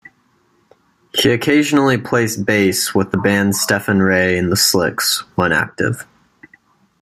He occasionally plays bass with the band Stephen Rey and the Slicks, when active.